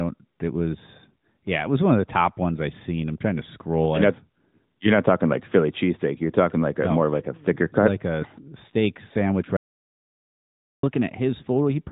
don't. It was yeah, it was one of the top ones I seen. I'm trying to scroll. You're not, you're not talking like Philly cheesesteak. You're talking like a no, more like a thicker cut, like a steak sandwich looking at his photo, he